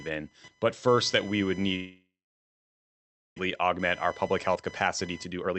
even. But first, that we would need augment our public health capacity to do early